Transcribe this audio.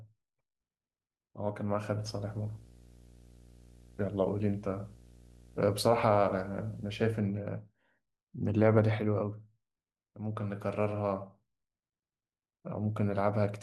هو كان مع خالد صالح يلا قولي انت آه، بصراحة آه، أنا شايف إن إن اللعبة دي حلوة أوي ممكن نكررها أو ممكن نلعبها